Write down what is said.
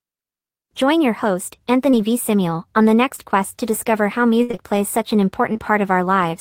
Join your host, Anthony V. Simuel, on the next quest to discover how music plays such an important part of our lives